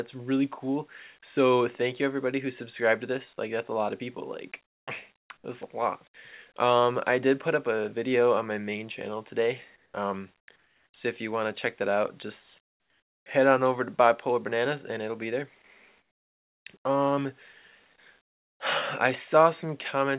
that's really cool. So thank you everybody who subscribed to this. Like that's a lot of people. Like that's a lot. Um, I did put up a video on my main channel today. Um, so if you want to check that out, just head on over to Bipolar Bananas and it'll be there. Um, I saw some comments